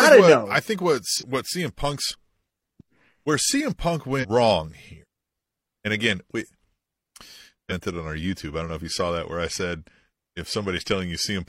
gotta what, know. I think what C, what CM Punk's where CM Punk went wrong here, and again, we commented on our YouTube. I don't know if you saw that where I said if somebody's telling you CM